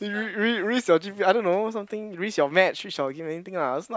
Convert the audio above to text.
r~ r~ risk your g_p I don't know something risk your maths risk your anything lah also not